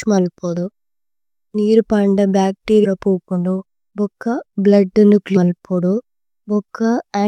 മല്പോദു നീരു പാന്ദ। ബച്തേരിഅ പൂകോന്ദു ഭുക്ക ബ്ലൂദ്നു ച്ലേഅനു। മല്പോദു ഭുക്ക